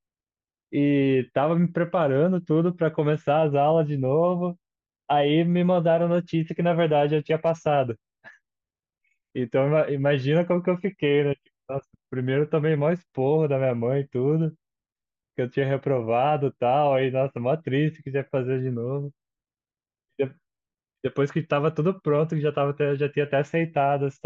e tava me preparando tudo para começar as aulas de novo. Aí me mandaram notícia que na verdade eu tinha passado. Então ima- imagina como que eu fiquei, né? Tipo, nossa, primeiro eu tomei mó esporro da minha mãe e tudo, que eu tinha reprovado e tal. Aí, nossa, mó triste que tinha que fazer de novo. De- depois que tava tudo pronto, que já tava até- já tinha até aceitado a